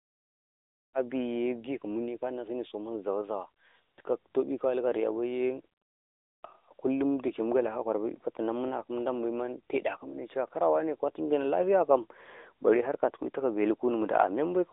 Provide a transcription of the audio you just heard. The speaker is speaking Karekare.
ka biy yee, gi ka mun ne, ka Nna sune yan zawa-zawa, toh ka walu ka ariya bay yee, kullum mun da ke gala kau a kwarau bay, mum may taɗa ka mu ne da, kara wane ma tun ge nau lafiya kum balleh har ka tu ku belu ko kunu mu daa, a'ah men bay,